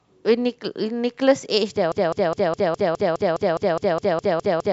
eh with Nicholas-Cage that